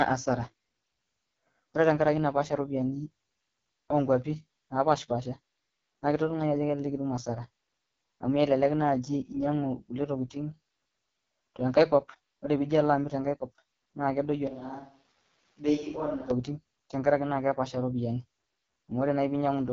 asara ore tenkarake napaasha iropiani onkuapi napashipasha naa kitodolu naaji ajo kelelek itum asara amu elelek naaji inyiang'u kulie tokiting tenkae kop ore piijo alo amirr tenkae kop naa kedoyio naa bei onena tokiting tenkarake naa kepaasha iropiyiani amu ore naaji piinyiang'u